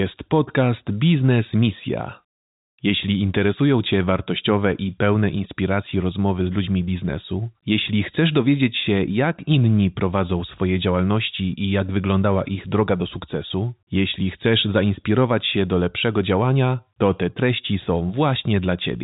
jest podcast Biznes Misja. Jeśli interesują Cię wartościowe i pełne inspiracji rozmowy z ludźmi biznesu, jeśli chcesz dowiedzieć się, jak inni prowadzą swoje działalności i jak wyglądała ich droga do sukcesu, jeśli chcesz zainspirować się do lepszego działania, to te treści są właśnie dla Ciebie.